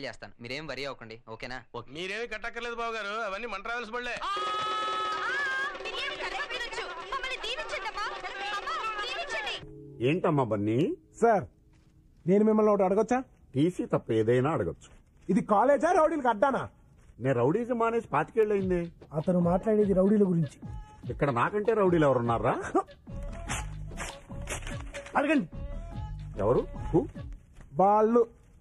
చేస్తాను మీరేం వరి అవ్వకండి ఓకేనా మీరేమి కట్టక్కర్లేదు బాబు గారు అవన్నీ మన ట్రావెల్స్ పడలే ఏంటమ్మా బన్నీ సార్ నేను మిమ్మల్ని ఒకటి అడగొచ్చా టీసీ తప్ప ఏదైనా అడగొచ్చు ఇది కాలేజా రౌడీలకు అడ్డానా నేను రౌడీస్ మానేసి పాతికేళ్ళయింది అతను మాట్లాడేది రౌడీల గురించి ఇక్కడ నాకంటే రౌడీలు ఎవరున్నారా అడగండి ఎవరు వాళ్ళు